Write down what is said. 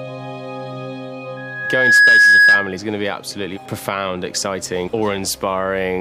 Going to space as a family is going to be absolutely profound, exciting, awe-inspiring.